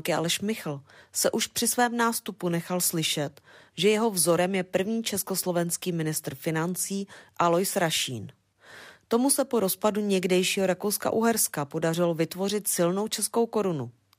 Aleš Michl se už při svém nástupu nechal slyšet, že jeho vzorem je první československý ministr financí Alois Rašín. Tomu se po rozpadu někdejšího Rakouska-Uherska podařilo vytvořit silnou českou korunu.